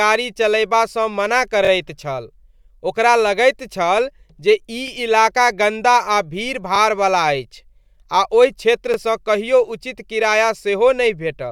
गाड़ी चलयबासँ मना करैत छल। ओकरा लगैत छल जे ई इलाका गन्दा आ भीड़ भाड़वला अछि आ ओहि क्षेत्रसँ कहियो उचित किराया सेहो नहि भेटल।